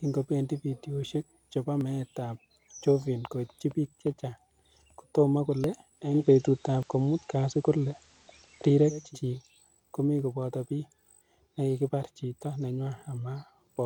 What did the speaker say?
kingopendi vidioshek chebo meet ap Chauvin koitchi pik chechang, kotom kole ing petut ap komut kasi kole rirek chik komi kopoto pik ne kikipar chito nenywa, ama